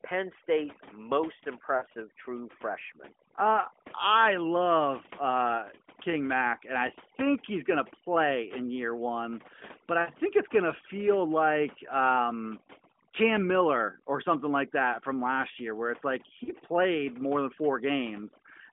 Penn State's most impressive true freshman? Uh, I love uh, King Mack, and I think he's going to play in year one, but I think it's going to feel like. Um, Cam Miller or something like that from last year, where it's like he played more than four games,